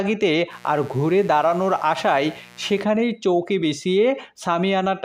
তাগিতে আর ঘুরে দাঁড়ানোর আশায় সেখানেই চৌকি বিছিয়ে সামিয়ানা